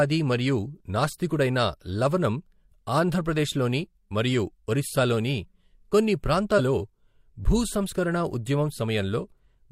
మరియు నాస్తికుడైన లవనం ఆంధ్ర ప్రదేశ్లోని మరియు ఒరిస్సాలోని కొన్ని ప్రాంతాలలో భూసంస్కరణ ఉద్యమం సమయంలో